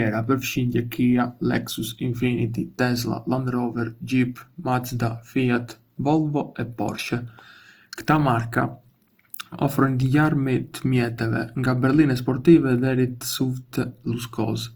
tjera përfshijndë Kia, Lexus, Infiniti, Tesla, Land Rover, Jeep, Mazda, Fiat, Volvo, e Porsche. Ktò marka ofrojndë një larmi të mjeteve, nga berline sportive deri te SUV-të luksoze.